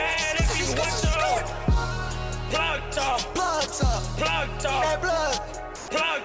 talk. Plug talk. That plug. Plug